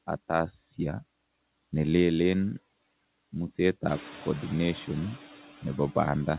ataxia nelelen museetab cordination nebo baanda